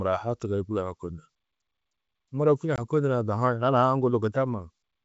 de tigiri mura ha kûle he kônar, mura kûle he kônurã dahu-ã yina nuã ŋgo lôko tamma